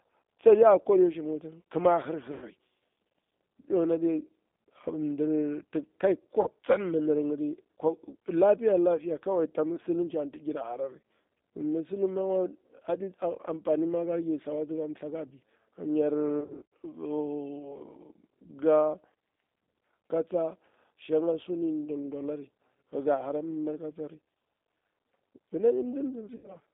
tsadiya koda yaushe mi gir wutini hirhirari, mdigini aɗi mda ti jira mwa ka tsawa ko tsan minir ngiri, lafiya lafiya kawai ta musulunci anti gira harari. Mi musulum mawa amfani aɗi kajir thlawa tsi ka thlaka bi, kam nyar nga ka tsa shanga suni doldoleri ga hara miri ka tsari, ngini aɗi mdic tsitsiwa,